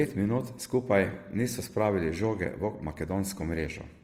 minut skupaj niso spravili žoge v makedonsko mrežo.